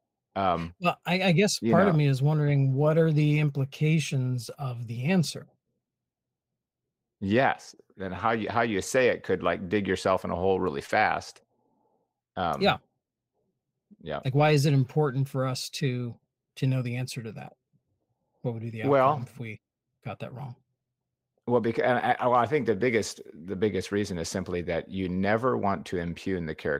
um, well, I, I guess part know, of me is wondering what are the implications of the answer. Yes, and how you how you say it could like dig yourself in a hole really fast. Um, yeah. Yeah. Like, why is it important for us to to know the answer to that? What would be the outcome well, if we got that wrong? Well, because I, well, I think the biggest the biggest reason is simply that you never want to impugn the character